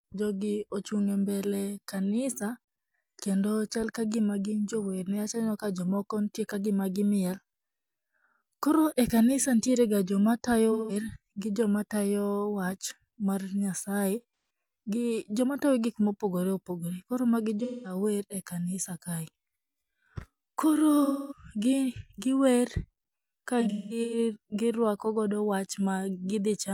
Jogi ochung' e mbele kanisa, kendo chal ka gima gin jower nikech aneno ka gima jomoko nitie ka gima gimiel. Koro e kanisa nitiere ga jok matayo gi joma tayo wach mar Nyasaye gi jok matayo gik ma opogore opogore. Koro magi gin wer e kanisa kae. Koro giwer ka girwakogodo wach ma gidhi